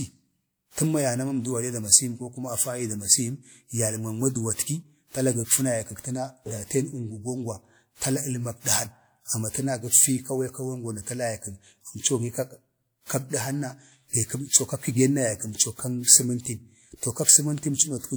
təmma yana ma əmdu gadə da masigəm ko kuma afanyi da masigi, yalman maduwat ki tala gəkfəna yaykan əngugongwa tala əlmak dəhan, amma təna gəkfi kawetənəngwa na əmco kak kəgən na, əmco yaykan kak səməntin to kak səmantamcənotka